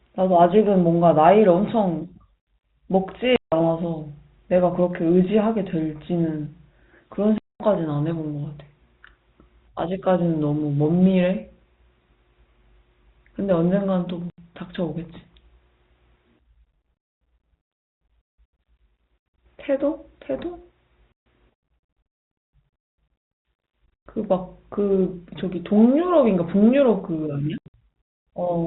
나도 아직은 뭔가 나이를 엄청 먹지 않아서 내가 그렇게 의지하게 될지는 그런 생각까지는 안 해본 것 같아. 아직까지는 너무 먼 미래? 근데 언젠간 또 닥쳐오겠지. 태도? 태도? 그 막, 그, 저기 동유럽인가 북유럽 그 아니야? 어,